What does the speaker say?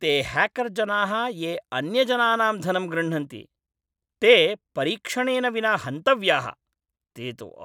hacker जनाः ये अन्यजनानां धनं गृह्णन्ति, ते परीक्षणेन विना हन्तव्याः, ते तु